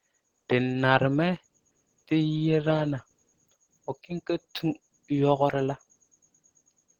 di nari mɛ ti yia daana fu kiŋɛ ta tu yɔgerɔ la,